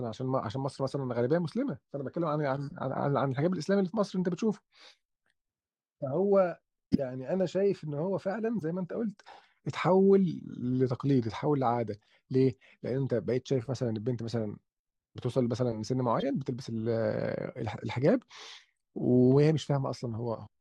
عشان ما عشان مصر مثلا غالبيه مسلمه فانا بتكلم عن عن عن, عن عن الحجاب الاسلامي اللي في مصر انت بتشوفه فهو يعني انا شايف ان هو فعلا زي ما انت قلت اتحول لتقليد اتحول لعاده ليه؟ لان انت بقيت شايف مثلا البنت مثلا بتوصل مثلا سن معين بتلبس ال- الح- الحجاب وهي مش فاهمه اصلا هو